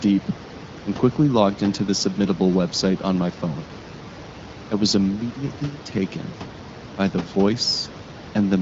deep, and quickly logged into the submittable website on my phone. I was immediately taken by the voice and the